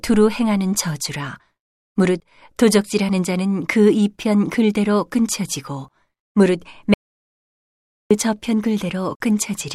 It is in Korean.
두루 행하는 저주라. 무릇 도적질하는 자는 그 이편 글대로 끊쳐지고 무릇 저편굴대로 끊쳐지리라.